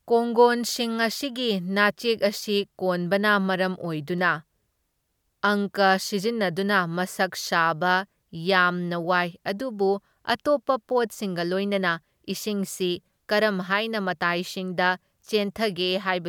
ꯀꯣꯡꯒꯣꯟꯁꯤꯡ ꯑꯁꯤꯒꯤ ꯅꯥꯆꯦꯛ ꯑꯁꯤ ꯀꯣꯟꯕꯅ ꯃꯔꯝ ꯑꯣꯏꯗꯨꯅ ꯑꯪꯀ ꯁꯤꯖꯤꯟꯅꯗꯨꯅ ꯃꯁꯛ ꯁꯥꯕ ꯌꯥꯝꯅ ꯋꯥꯏ ꯑꯗꯨꯕꯨ ꯑꯇꯣꯞꯄ ꯄꯣꯠꯁꯤꯡꯒ ꯂꯣꯏꯅꯅ ꯏꯁꯤꯡꯁꯤ ꯀꯔꯝ ꯍꯥꯏꯅ ꯃꯇꯥꯏꯁꯤꯡꯗ ꯆꯦꯟꯊꯒꯦ